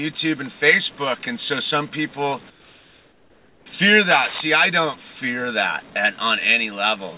YouTube and Facebook and so some people fear that. See, I don't fear that at, on any level.